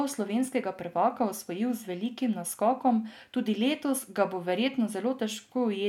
slovenskega prvaka osvojil z velikim naskokom, tudi letos ga bo verjetno zelo težko